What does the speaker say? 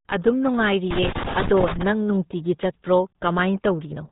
ꯑꯗꯨꯝ ꯅꯨꯡꯉꯥꯏꯔꯤꯌꯦ ꯑꯗꯣ ꯅꯪ ꯅꯨꯡꯇꯤꯒꯤ ꯆꯠꯄ꯭ꯔꯣ ꯀꯃꯥꯏ ꯇꯧꯔꯤꯅꯣ?